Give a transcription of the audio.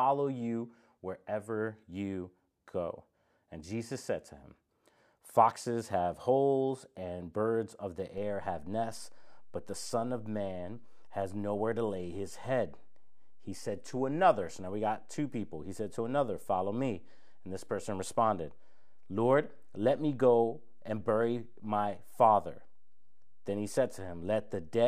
follow you wherever you go. And Jesus said to him, Foxes have holes and birds of the air have nests, but the Son of Man has nowhere to lay his head. He said to another, so now we got two people. He said to another, Follow me. And this person responded, Lord, let me go and bury my father. Then he said to him, Let the dead